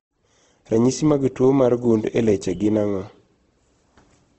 Ranyisi mag tuo mar gund e leche gin ang'o?